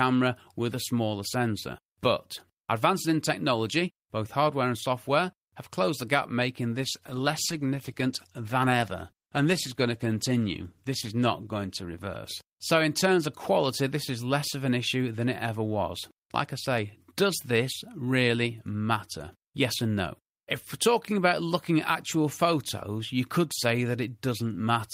camera with a smaller sensor. But advances in technology, both hardware and software, have closed the gap, making this less significant than ever. And this is going to continue. This is not going to reverse. So, in terms of quality, this is less of an issue than it ever was. Like I say, does this really matter? Yes and no. If we're talking about looking at actual photos, you could say that it doesn't matter.